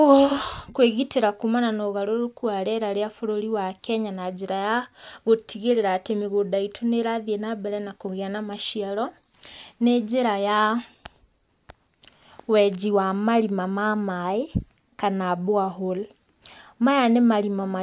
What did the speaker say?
kwĩgitĩra kuumana na ũgarũrũku wa rĩera wa Kenya na njĩra ya gũtigĩrĩra atĩ mĩgũnda itũ nĩ ĩrathiĩ nambere na kũgĩa na maciaro, nĩ njĩra ya wenji wa marima ma maaĩ, kana borehole. Maya nĩ marima marĩa